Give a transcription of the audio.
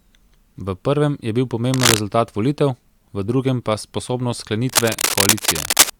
V prvem je bil pomemben rezultat volitev, v drugem pa sposobnost sklenitve koalicije.